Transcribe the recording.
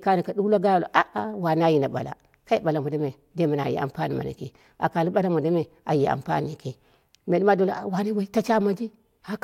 ka anoko ɗuk la gaɓi ka ɓale a a wane aljino ɓala, ɓala mongome den be naye ampani yiki, aka al ɓala man me aye ampani yiki, me ɗɨm a doni ai tashi amonji a